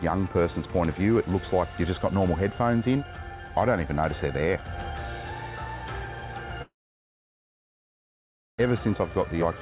young person's point of view, it looks like you've just got normal headphones in. I don't even notice they're there. Ever since I've got the IQ